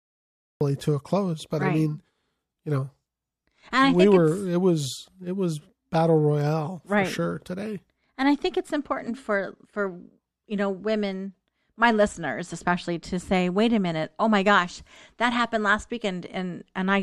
hopefully to a close. But right. I mean, you know, and I we were it was it was battle royale right. for sure today. And I think it's important for for you know, women, my listeners especially, to say, wait a minute, oh my gosh, that happened last weekend, and and I